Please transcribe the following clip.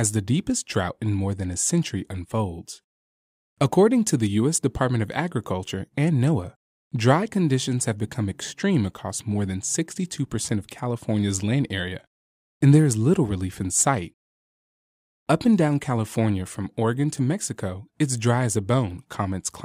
as the deepest drought in more than a century unfolds. According to the U.S. Department of Agriculture and NOAA, dry conditions have become extreme across more than 62% of California's land area, and there is little relief in sight. Up and down California from Oregon to Mexico, it's dry as a bone, comments